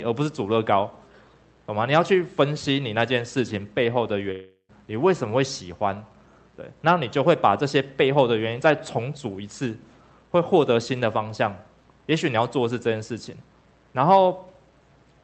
而不是组乐高，懂吗？你要去分析你那件事情背后的原你为什么会喜欢？对，那你就会把这些背后的原因再重组一次，会获得新的方向。也许你要做的是这件事情，然后，